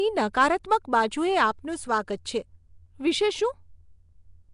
નકારાત્મક બાજુએ આપનું સ્વાગત છે" વિશે શું?